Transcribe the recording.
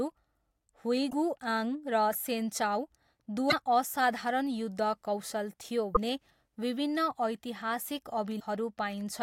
हुइगुआङ र सेन्चाऊ, असाधारण युद्ध कौशल थियो भन्ने विभिन्न ऐतिहासिक अभिलेखहरू पाइन्छन्।